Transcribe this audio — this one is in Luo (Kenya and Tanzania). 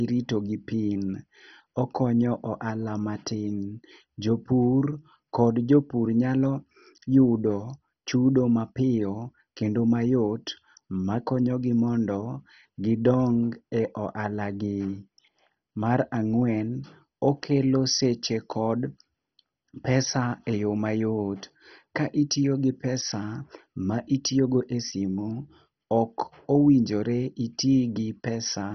irito gi pin. Okonyo ohala matin. Jopur kod jopur nyalo yudo chudo mapiyo kendo mayot makonyogi mondo gidong e ohalagi. Mar ang'wen, okelo seche kod pesa eyo mayot. Ka itiyo gi pesa ma itiyo e simu, ok owinjore iti gi pesa